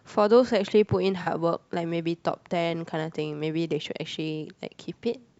for those that actually put in hard work like maybe top ten kind of thing maybe they should actually like keep it